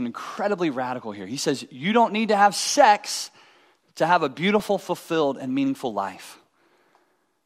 incredibly radical here. He says, You don't need to have sex to have a beautiful, fulfilled, and meaningful life.